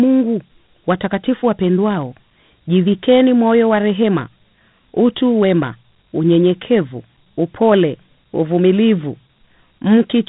Mungu, watakatifu wapendwao, jivikeni moyo wa rehema, utu, wema, unyenyekevu, upole, uvumilivu,